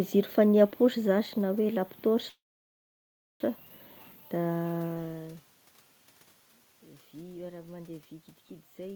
ziro fany apôsy zashy na hoe lampe torche, da vy araha mandeha vy kidikidy zay